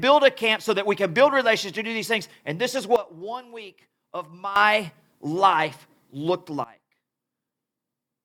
build a camp, so that we can build relations to do these things. And this is what one week of my life looked like.